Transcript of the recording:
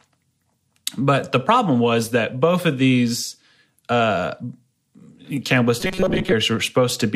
but the problem was that both of these uh, cannibalistic hillbilly characters were supposed to